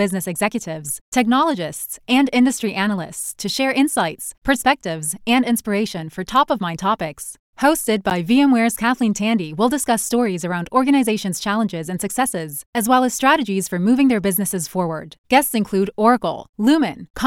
business executives, technologists, and industry analysts to share insights, perspectives, and inspiration for top of mind topics. Hosted by VMware's Kathleen Tandy, we'll discuss stories around organizations' challenges and successes, as well as strategies for moving their businesses forward. Guests include Oracle, Lumen,